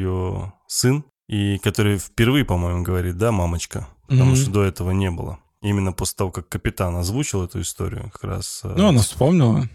ее сын, и который впервые, по-моему, говорит, да, мамочка, потому mm-hmm. что до этого не было. Именно после того, как капитан озвучил эту историю, как раз... Э, ну, она вспомнила.